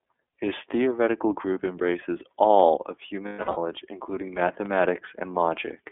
His theoretical group embraces "all" of human knowledge, including mathematics and logic.